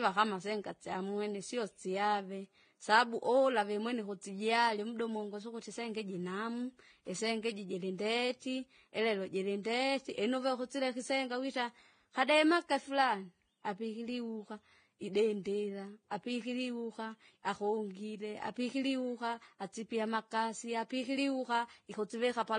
siva kama senga tsamwini syosyave, sabu ula vimwene ukutsijali umuda umungiusu ukutesnga ijinamu, isenga iji jilindeti, elelo jilindeti inuve kusileka isenga wita, kademake furani, apikiliwuka idindile, apikiliwuka, akungile, apikiliwuka atsipie amakasi apikiliwuka ikutsivika